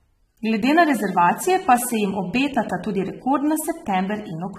Glede na rezervacije pa se jim obetata tudi rekordna september in